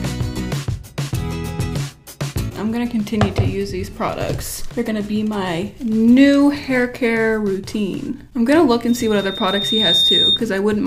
I'm gonna continue to use these products. They're gonna be my new hair care routine. I'm gonna look and see what other products he has too, because I wouldn't